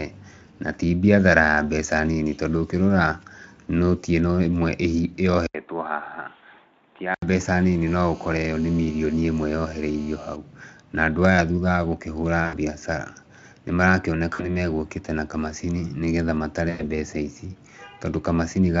Na ti biathara ya mbeca nini tondũ ngĩrora nũti ĩno ĩmwe yohetwo haha, ti ya mbeca nini no ũkore ĩyo nĩ mirioni ĩmwe yohereirio hau. Na andũ aya thutha wa gũkĩhũra biacara, nĩ marakĩoneka megũkĩte na kamacini nĩgetha matare mbeca ici. Tondũ kamacini